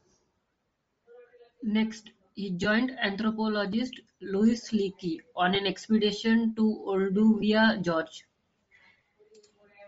Next, he joined anthropologist Louis Leakey on an expedition to Olduvai Gorge.